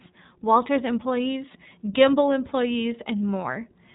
Walter's employees, Gimbel employees, and more.